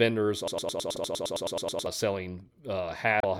vendors, all selling uh, hats,